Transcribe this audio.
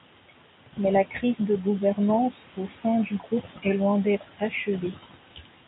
Mais la crise de gouvernance au sein du groupe est loin d’être achevée.